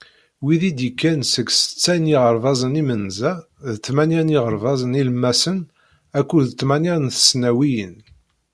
Wid i d-yekkan seg setta n yiɣerbazen imenza d tmanya n yiɣerbazen ilemmasen akked tmanya n tesnawiyin.